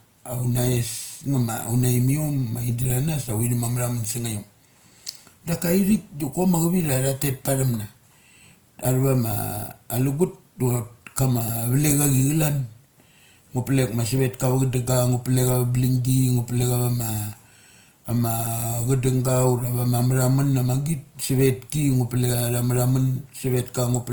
aum ais nga ma aunaimiom main da tha na sa uthi thum ma ma th amun sung nga iom. Daka ithik dok koma chivitha tha tet patham na. Athava ma alu gut do chok kama valek achi chalan. Ngu plek kama savet ka ava cha dung ga ngu palek ava blinggi, ngu plek ava ma ama chadung gai ura vama mathamun ama git savet ki ngu plek atha matha mun, savet ka ngu